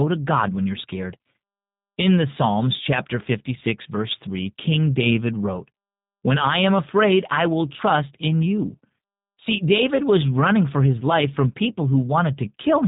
to God when you're scared. In the Psalms, chapter 56, verse 3, King David wrote, When I am afraid, I will trust in you. See, David was running for his life from people who wanted to kill